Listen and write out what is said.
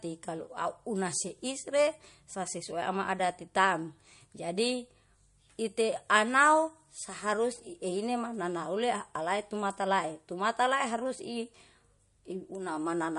kalu au una si isre sasuai ama adati taem, jadi ite anau saharus ieini mana naule alai tumata lae, tumata lae harus i unama mana